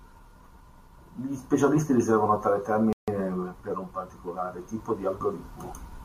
Gli specialisti riservano tale termine per un particolare tipo di algoritmo.